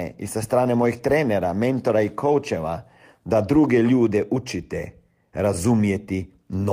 i sa strane mojih trenera, mentora i koučeva da druge ljude učite razumijeti